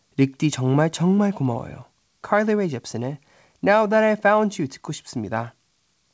릭디 정말 정말 고마워요. 칼리웨이 y Rae Jepsen의 Now That I Found You 듣고 싶습니다.